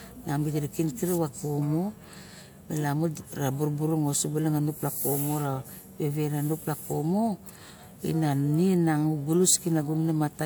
ningi kin kirip a kumu ula mu burbur bung a nupla kumu ina vera nupla kumu ina ning a gunon